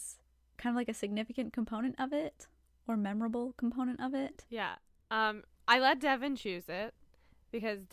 kind of like a significant component of it or memorable component of it. Yeah. Um, I let Devin choose it because